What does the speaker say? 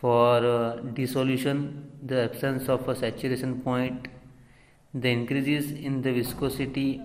for uh, dissolution, the absence of a saturation point, the increases in the viscosity